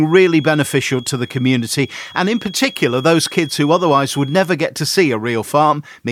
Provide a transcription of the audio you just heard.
really beneficial to the community, and in particular, those kids who otherwise would never get to see a real farm,